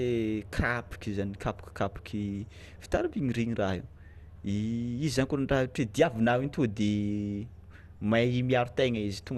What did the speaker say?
ai kapiky zany kapiky kapiky fitaribigny regny raha io, i izy zany kôa nandraha ohatra hoe diavinao igny to de mahay miaro tegna izy tonga